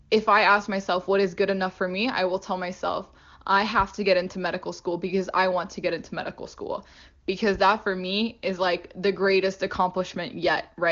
if I ask myself what is good enough for me, I will tell myself I have to get into medical school because I want to get into medical school because that for me is like the greatest accomplishment yet,